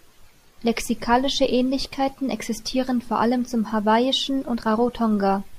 Lexikalische Ähnlichkeiten existieren vor allem zum Hawaiischen und Rarotonga.